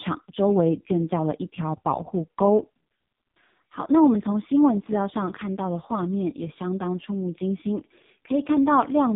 厂周围建造了一条保护沟。好，那我们从新闻资料上看到的画面也相当触目惊心，可以看到亮